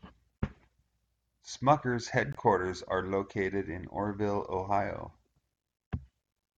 Smucker's headquarters are located in Orrville, Ohio.